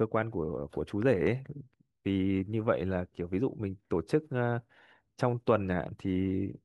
quan của của chú rể ấy. thì như vậy là kiểu ví dụ mình tổ chức ờ, trong tuần ạ thì